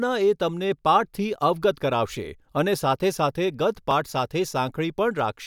એ તમને પાઠથી અવગત કરાવશે અને સાથેસાથે ગત પાઠ સાથે સાંકળી પણ રાખશે.